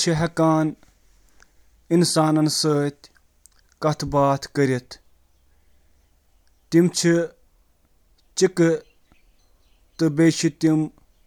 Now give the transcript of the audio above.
چھِ سمٲجی طور ہنرمند، ذہین، چست، خوشی تہٕ چنچل